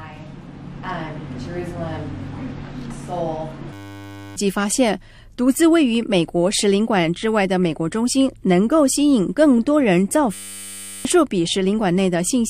计发现。独自位于美国使领馆之外的美国中心，能够吸引更多人造数比使领馆内的信